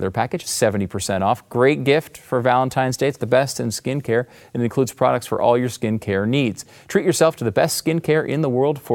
package, 70% off. Great gift for Valentine's Day. It's the best in skincare and it includes products for all your skincare needs. Treat yourself to the best skincare in the world for